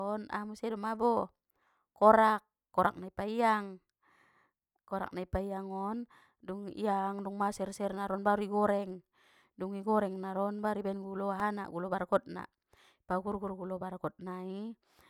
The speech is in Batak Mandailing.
naron, ahamuse doma bo, korak korak ni pahiang, korak nai paiang on dung iang dung ma ser ser naron baru igoreng, dung igoreng naron baru ibaen gulo ahana gulo bargotna, pagurgur gulo bargot nai,